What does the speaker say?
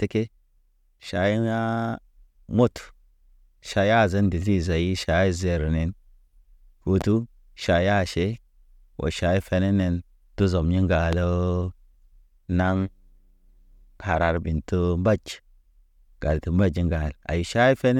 ke, ʃay ha̰ mut. Ʃay azan de li zay ʃay zerenen. Utu ʃay aʃe, o ʃay fenenen duzom ni ŋgalo. Naŋ, karar binto mbaj, gal te mbaj ŋgal ay ʃay fenenen.